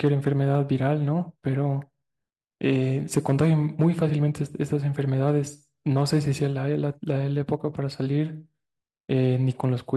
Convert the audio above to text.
enfermedad viral, ¿no? Pero eh, se contagian muy fácilmente est- estas enfermedades. No sé si sea la, la- la- la época para salir, eh, ni con los